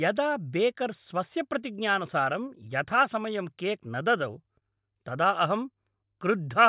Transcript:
यदा बेकर् स्वस्य प्रतिज्ञानुसारं यथासमयं केक् न ददौ तदा अहं क्रुद्धः